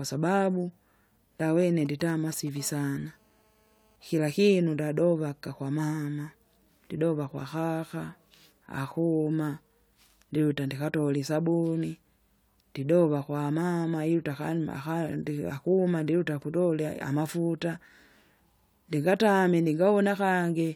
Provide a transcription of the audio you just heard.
kwasababu, ndawene nditama amasivi sana, kira kinu ndadova akakwamama, ndidova kwakaka, akuma, ndiute ndikatole isabuni, ndidova kwamama iluta akaima akae ndiakuma ndiluta kuloleae amafuta. Ndikatame ningawuna kangi,